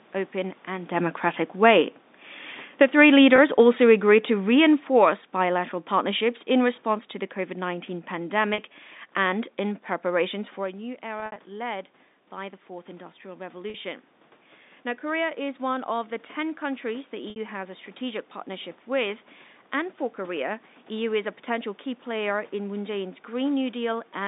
open, and democratic way. The three leaders also agreed to reinforce bilateral partnerships in response to the COVID 19 pandemic and in preparations for a new era led by the Fourth Industrial Revolution. Now, Korea is one of the 10 countries the EU has a strategic partnership with. And for Korea, EU is a potential key player in Moon Jae-in's Green New Deal